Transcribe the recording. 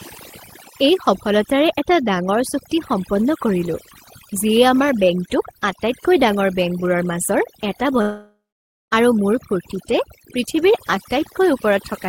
মই সফলতাৰে এটা ডাঙৰ চুক্তি সম্পন্ন কৰিলো যিয়ে আমাৰ বেংকটোক আটাইতকৈ ডাঙৰ বেংকবোৰৰ মাজৰ এটা আৰু মোৰ ফূৰ্তিতে পৃথিৱীৰ আটাইতকৈ ওপৰত থকা